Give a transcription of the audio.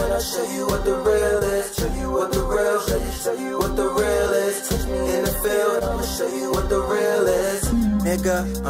when I show you what the real is. Show you what the real is. Show you what the real is. In the field, I'ma show you what the real is. Nigga,